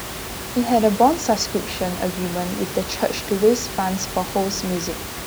IT had A Bond subscription agreement with the church to raise funds for Ho's music